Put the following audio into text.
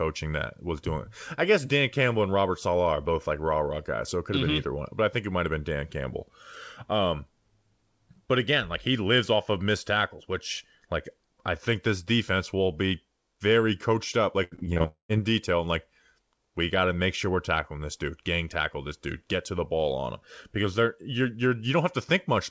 coaching that was doing. I guess Dan Campbell and Robert Saleh are both like raw raw guys, so it could have mm-hmm. been either one. But I think it might have been Dan Campbell. Um, but again, like he lives off of missed tackles, which like I think this defense will be very coached up, like you know, in detail, and like we got to make sure we're tackling this dude, gang tackle this dude, get to the ball on him because they're you're you're you don't have to think much